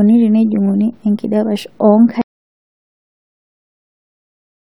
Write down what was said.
tenejung'uni enkidapash oonkaik oenkiuriwur